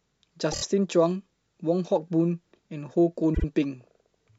Justin Zhuang Wong Hock Boon and Ho Kwon Ping